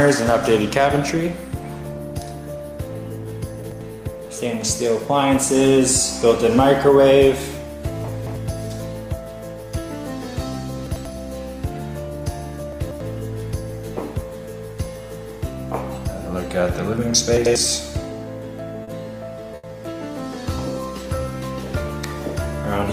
and updated cabinetry. Stainless steel appliances, built-in microwave. look at the living space. Around